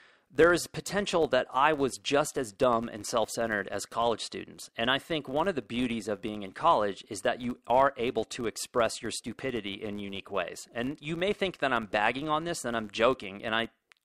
there is potential that I was just as dumb and self centered as college students. And I think one of the beauties of being in college is that you are able to express your stupidity in unique ways. And you may think that I'm bagging on this and I'm joking, and I